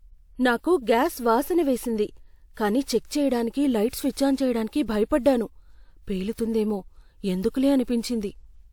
నాకు గ్యాస్ వాసన వేసింది కానీ చెక్ చేయడానికి లైట్ స్విచ్ ఆన్ చేయటానికి భయపడ్డాను. పేలుతుందేమో, ఎందుకులే అనిపించింది.